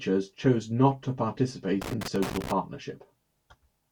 Teachers chose not to participate in social partnership.